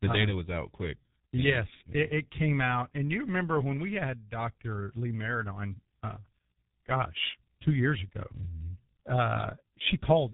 the data uh, was out quick. Yes, yeah. it, it, came out. And you remember when we had Dr. Lee Merritt on, uh, gosh, two years ago. Mm-hmm. Uh, she called